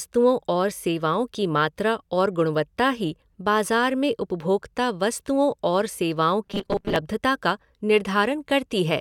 वस्तुओं और सेवाओं की मात्रा और गुणवत्ता ही बाजार में उपभोक्ता वस्तुओं और सेवाओं की उपलब्धता का निर्धारण करती है।